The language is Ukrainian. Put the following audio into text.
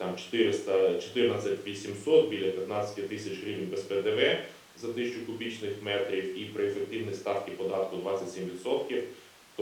там 400, 14 800, біля 15 тисяч гривень без ПДВ за тисячу кубічних метрів, і при ефективній ставці податку 27%